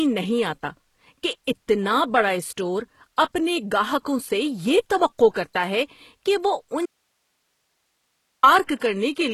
نہیں آتا کہ اتنا بڑا اسٹور اپنے گاہکوں سے یہ توقع کرتا ہے کہ وہ ان پارک کرنے کے